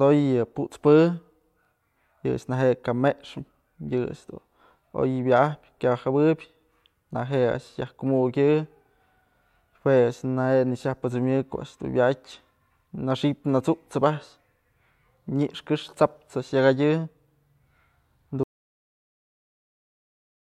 modoyë yë put's pë, yë a'ax nëjë ka mëxëp, yë a'ax dun oy wyajpë kya jëwëp naje'e a'ax yaj kumukyë jue a'ax neje'e yaj pësëmyë ko'o a'ax dun wa'atyë naxip nat'susëp a'ax ñix këxpë sap's a'ax yak jadyë jadun